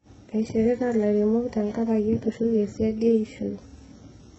eishirita ilairemok tenkaraki etushuke siadi eishoi